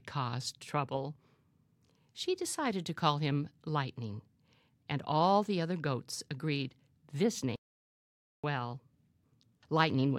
caused trouble. She decided to call him Lightning, and all the other goats agreed this name well. Lightning